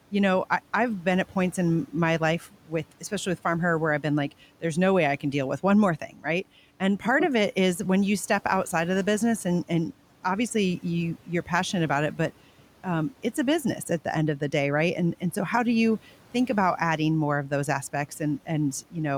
you know, I, have been at points in my life with, especially with Farm Her, where I've been like, there's no way I can deal with one more thing, right? And part of it is when you step outside of the business and and obviously you you're passionate about it, but um, it's a business at the end of the day, right? And and so how do you think about adding more of those aspects? And and you know,